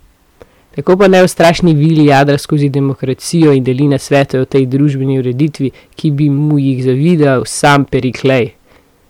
Tako pa neustrašni Vili jadra skozi demokracijo in deli nasvete o tej družbeni ureditvi, ki bi mu jih zavidal sam Periklej!